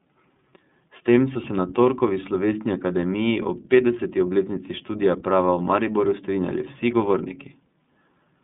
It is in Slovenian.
S tem so se na torkovi slovesni akademiji ob petdeseti obletnici študija prava v Mariboru strinjali vsi govorniki.